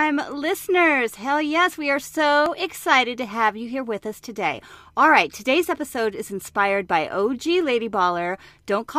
listeners. Hell yes, we are so excited to have you here with us today. All right, today's episode is inspired by OG Lady Baller, Don't Call